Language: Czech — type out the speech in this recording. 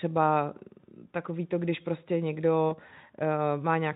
třeba takový to, když prostě někdo uh, má nějaký